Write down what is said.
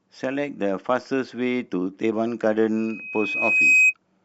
select the fastest way to Teban Garden Post Office